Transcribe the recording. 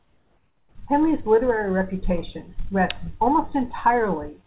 Henley's literary reputation rests almost entirely